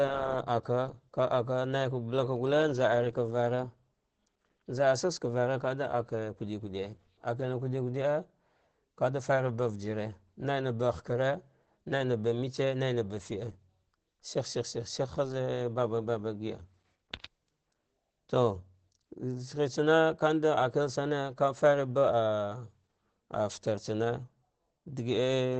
da aka ballaka gulle nja ah are ka vara, njaar sa gtsavara kada ak kude kude akdin kude kude kada fare ba vakire naina bah ava e nairna ba metse naina ba fide shih shih shihe haize babar babar gida to nshighe tsane kanda akelsame kafari baah fatures tane daga.